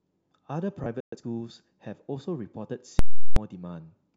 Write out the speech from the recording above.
other private schools have also reported seeing more demand